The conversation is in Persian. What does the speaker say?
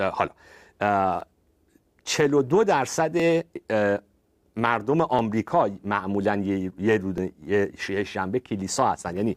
حالا 42 درصد مردم آمریکا معمولا یه, یه شنبه کلیسا هستن یعنی